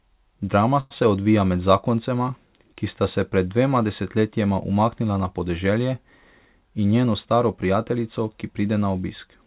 Drama se odvija med zakoncema, ki sta se pred dvema desetletjema umaknila na podeželje, in njeno staro prijateljico, ki pride na obisk.